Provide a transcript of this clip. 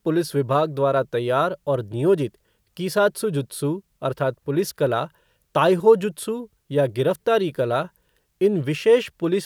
police विभाग द्वारा तैयार और नियोजित कीसात्सुजुत्सु अर्थात् पुलिस कला, ताइहो जुत्सु या गिरफ्तारी कला, इन विशेष पुलिस